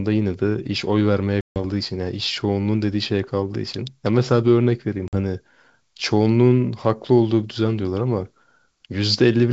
yine de iş oy vermeye kaldığı için yani iş çoğunluğun dediği şeye kaldığı için. Ya mesela bir örnek vereyim hani çoğunluğun haklı olduğu bir düzen diyorlar ama %50